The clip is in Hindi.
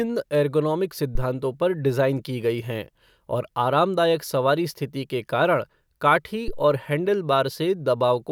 विभिन्न एर्गोनोमिक सिद्धांतों पर डिज़ाइन की गई हैं और आरामदायक सवारी स्थिति के कारण काठी और हैंडलबार से दबाव